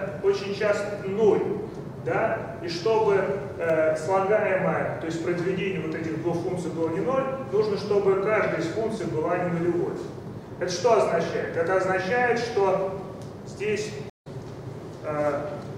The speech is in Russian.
очень часто 0. Да? И чтобы э, слагаемое, то есть произведение вот этих двух функций было не ноль, нужно, чтобы каждая из функций была не нулевой. Это что означает? Это означает, что здесь, э,